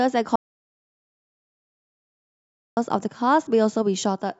and panels of the cars may also be shorted